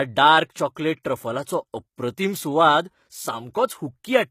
dark chocolate ट्रफलाचो अप्रतीम सुवाद सामकोच हुक्की